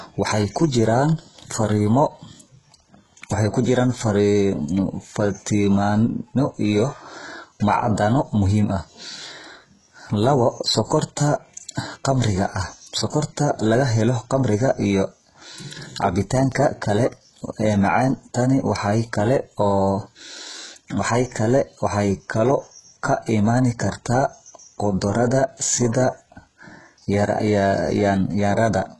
Waxay ku jiraan fiitamiinno iyo macdano muhiim ah. 2.Sonkorta Khamriga ah Sonkorta laga helo khamriga iyo cabitaanka kale ee macaan. Tani waxay kaloo ka imaan kartaa khudradda, sida yaanyada.